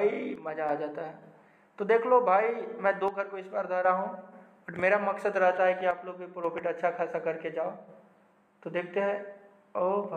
भाई मज़ा आ जाता है तो देख लो भाई मैं दो घर को इस बार धा रहा हूँ बट मेरा मकसद रहता है कि आप लोग भी प्रॉफिट अच्छा खासा करके जाओ तो देखते हैं ओ